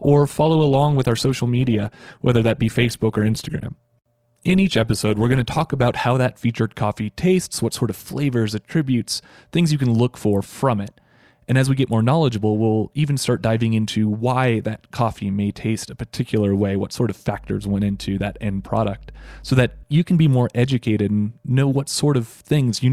or follow along with our social media, whether that be Facebook or Instagram. In each episode, we're going to talk about how that featured coffee tastes, what sort of flavors, attributes, things you can look for from it. And as we get more knowledgeable, we'll even start diving into why that coffee may taste a particular way, what sort of factors went into that end product, so that you can be more educated and know what sort of things you